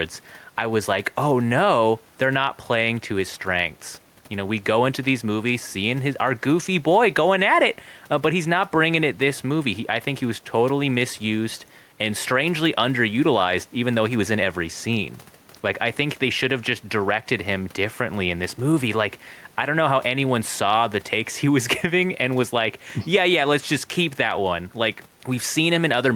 I was like, oh no, they're not playing to his strengths. You know, we go into these movies seeing his our goofy boy going at it, uh, but he's not bringing it this movie. He, I think he was totally misused and strangely underutilized, even though he was in every scene. Like, I think they should have just directed him differently in this movie. Like, I don't know how anyone saw the takes he was giving and was like, yeah, yeah, let's just keep that one. Like, we've seen him in other